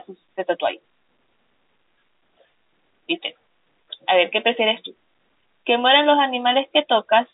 si te tatúa ahí. ¿Viste? A ver, ¿qué prefieres tú? ¿Que mueran los animales que tocas